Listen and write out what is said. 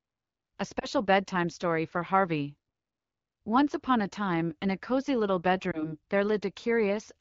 A special bedtime story for Harvey. Once upon a time, in a cozy little bedroom, there lived a curious